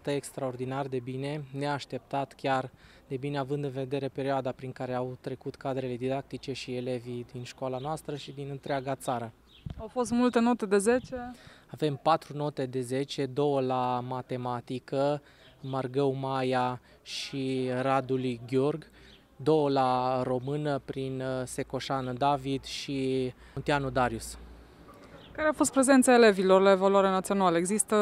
extraordinar de bine, neașteptat chiar de bine având în vedere perioada prin care au trecut cadrele didactice și elevii din școala noastră și din întreaga țară. Au fost multe note de 10? Avem 4 note de 10, 2 la matematică, Margău Maia și Radului Gheorg, 2 la română prin uh, Secoșan David și Munteanu Darius. Care a fost prezența elevilor la evaluare națională? Există